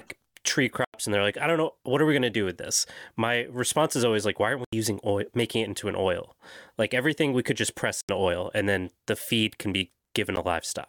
like tree crops and they're like, I don't know, what are we going to do with this? My response is always like, why aren't we using oil, making it into an oil? Like everything we could just press into oil and then the feed can be given to livestock.